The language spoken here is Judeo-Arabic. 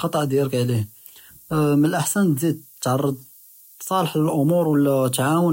אלחטא דיאלק עליה, מן לאחסן תזיד תערד תצאלח אלאמור ולא תעאוון